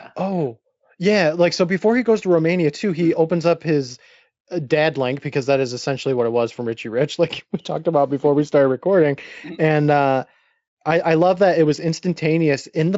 Oh, yeah. Like so, before he goes to Romania too, he opens up his uh, dad link because that is essentially what it was from Richie Rich, like we talked about before we started recording, mm-hmm. and. uh I, I, love that it was instantaneous in the